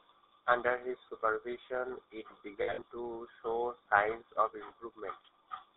Under his supervision, it began to show signs of improvement.